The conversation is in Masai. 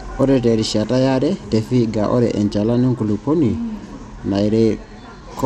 Ore te rishata yare te Vihiga ore enchalan oonkulupuok naairrekodaki